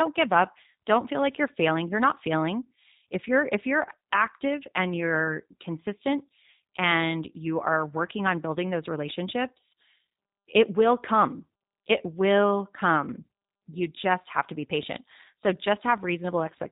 don't give up. Don't feel like you're failing. You're not failing. If you're if you're active and you're consistent and you are working on building those relationships, it will come. It will come. You just have to be patient. So just have reasonable